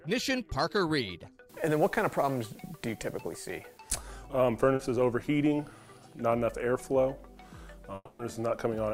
technician Parker Reed. And then what kind of problems do you typically see? Um, furnace is overheating, not enough airflow. Um, furnace is not coming on